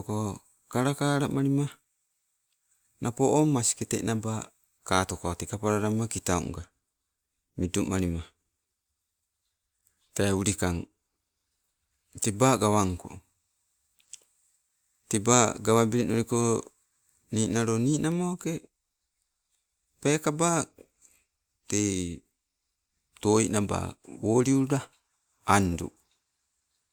katoko, kalakala malima napo o maskeeteba katoko teka palalama kitau nga, midumalima. Tee ulikang, teba gawanko. teba gawa bilinoliko ninalo ninamoke, peekaba tei, toi naba woliula andu.